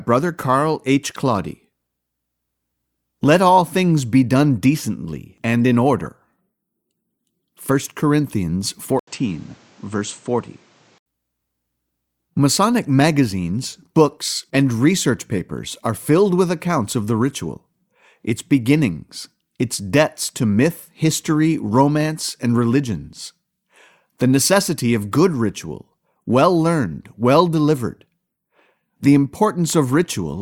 Brother Carl H. Claudy. Let all things be done decently and in order. 1 Corinthians 14, verse 40. Masonic magazines, books, and research papers are filled with accounts of the ritual its beginnings, its debts to myth, history, romance, and religions, the necessity of good ritual, well learned, well delivered, the importance of ritual